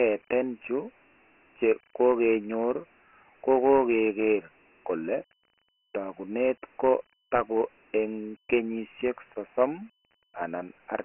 Kong'eten chu che kokeny'or, ko ke kere kole taakunet ko taku eng' kenyisiek 30 anan